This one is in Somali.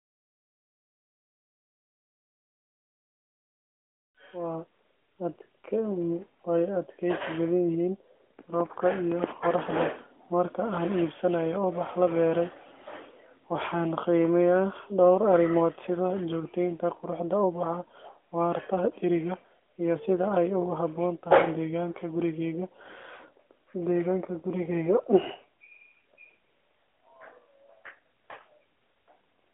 plastic ah sababtoo ah way adkaysi badan yihiin roobka iyo qorraxda. Marka aan iibsanayo ubax la beeryay, waxaan qiimeeyaa dhowr arrimood sida joogteynta quruxda ubaxa, waarta dheriga, iyo sida ay ugu habboon tahay deegaanka gurigeyga.